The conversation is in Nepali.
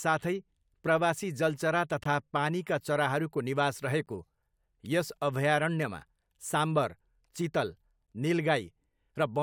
साथै प्रवासी जल चरा तथा पानीका चराहरूको निवास रहेको यस अभयारण्यमा साम्बर, चितल, निलगाई र